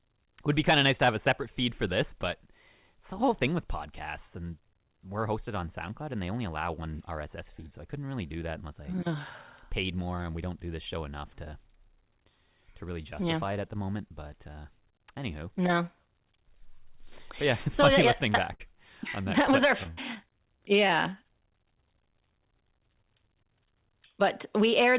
Would be kind of nice to have a separate feed for this, but it's the whole thing with podcasts and we're hosted on SoundCloud and they only allow one RSS feed, so I couldn't really do that unless I paid more. And we don't do this show enough to to really justify yeah. it at the moment. But uh, anywho, no. But yeah, it's so funny that, listening that, back on that. That was our, f- yeah. But we aired